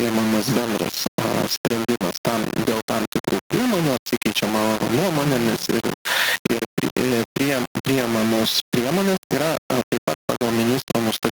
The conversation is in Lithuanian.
priimamas bendras e, sprendimas tam dėl tam tikrų priemonių apsikeičiama nuomonėmis ir ir pri prie priimamos priemonės yra taip pat pagal ministro nustatytą